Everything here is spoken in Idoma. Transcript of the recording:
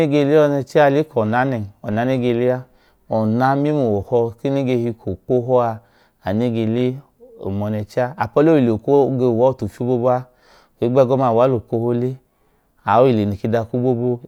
nege le enẹchẹ le k’ọna nẹn, ọna nege lea. Ọna mẹmu ọhọke nege hi k’okoho a anege le imọneche a apọle ohile, okoho ge hua ọtu fiabobo a higbegọma uwa, l’okoh le aohile noke dọkobobo